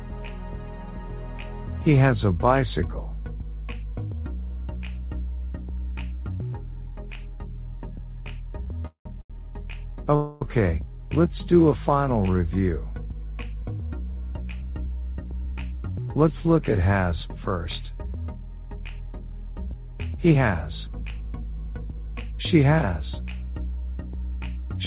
He has a bicycle. Okay, let's do a final review. Let's look at has first. He has. She has.